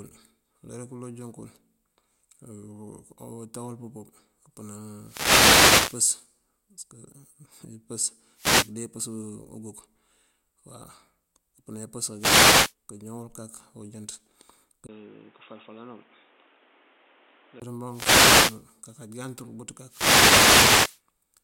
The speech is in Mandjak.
wul. Uler wí këloj wuŋ wul këtaw wul pëpub këpënan ipës. Ipës mëndiŋ dee ipës uguk waw. Këpënan ipës kagëbëţ këñaaw wul kak awujënţ këfal falan wul. Uler wí mëmbá wuŋ pëfal falan wul këkaka ñaw wul kak awujënţ